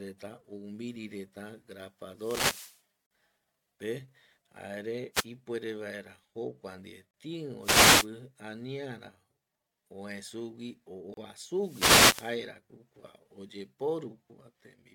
reta oumbiri reta grapadorape jare ipuere vaera jokua ndie tii oyopi aniara oe sugui o oa suguino, jaerako kua oyeporu kua tembiporu